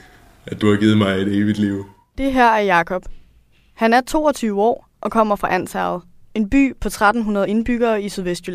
at du har givet mig et evigt liv. Det her er Jakob. Han er 22 år og kommer fra Anshavet, en by på 1300 indbyggere i Sydvestjylland.